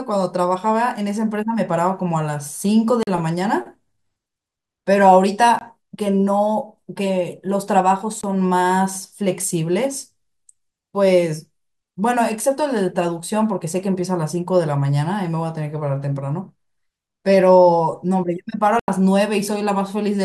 cuando trabajaba en esa empresa me paraba como a las 5 de la mañana, pero ahorita que no, que los trabajos son más flexibles, pues, bueno, excepto el de traducción, porque sé que empieza a las 5 de la mañana y me voy a tener que parar temprano, pero no, hombre, yo me paro a las 9 y soy la más feliz del